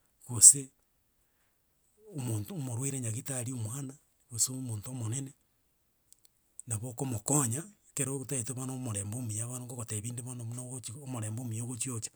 gose omonto omorwaire nyagetari omwana, gose omonto omonene, nabo okomokonya ekero otaete bono omorembe omuya bono ngogotebi inde bono buna ogochi omorembe omuya ogochi ocha.